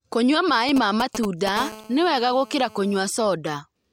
Kũnyua maĩ ma matunda nĩ wega gũkĩra kũnyua soda.